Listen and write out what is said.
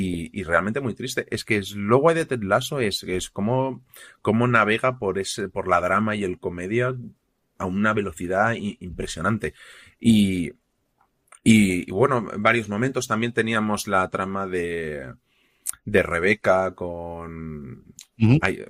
y, y realmente muy triste. Es que es lo guay de Ted Lasso es, es cómo, cómo navega por ese, por la drama y el comedia a una velocidad impresionante. Y y, bueno, en varios momentos también teníamos la trama de, de Rebeca con...